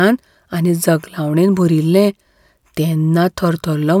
आनी जगलावणेन भरिल्लें तेन्ना थरथरलो